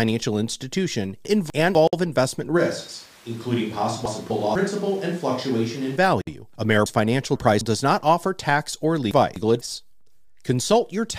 financial institution and involve investment risks, including possible loss of principal and fluctuation in value. Ameriprise Financial does not offer tax or legal advice. Consult your